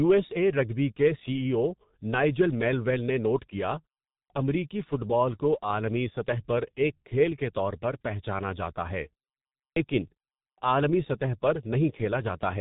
S A rugby کے C E O Nigel Melville نے note کیا 'امریکی فٹ بال کو عالمی سطح پر ایک کھیل کے طور پر پہچانا جاتا ہے، لیکن عالمی سطح پر نہیں کھیلا جاتا